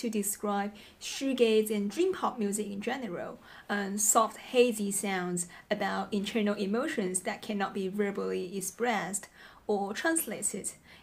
to describe shoegaze and dream pop music in general, and soft hazy sounds about internal emotions that cannot be verbally expressed or translate it.